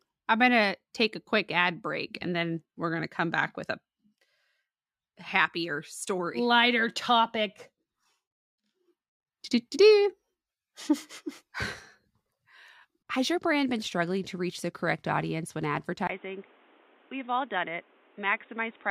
I'm going to take a quick ad break and then we're going to come back with a happier story. Lighter topic. Has your brand been struggling to reach the correct audience when advertising? We've all done it. Maximize